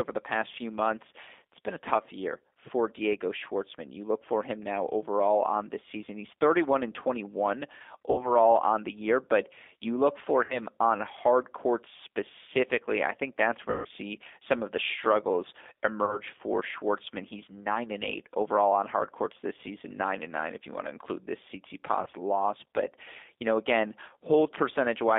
over the past few months, it's been a tough year for Diego Schwartzman. You look for him now overall on this season. He's 31 and 21 overall on the year, but you look for him on hard courts specifically. I think that's where see some of the struggles emerge for Schwartzman. He's 9 and 8 overall on hard courts this season, 9 and 9 if you want to include this Pass loss, but you know again, hold percentage wise,